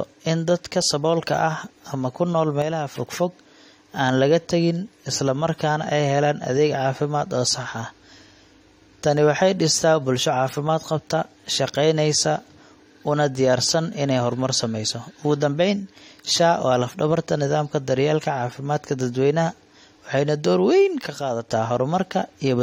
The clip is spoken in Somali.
in dadka saboolka ah ama ku nool meelaha fog-fog aan laga tagin, islamarkaana ay helaan adeeg caafimaad oo sax ah. Tani waxay dhistaa bulsho caafimaad qabta, shaqeyneysa, una diyaarsan inay horumar sameyso. Ugu dambeyn, SHA waa laf-dhabarta nidaamka daryeelka caafimaadka dadweynaha, waxayna door weyn ka qaadataa horumarka iyo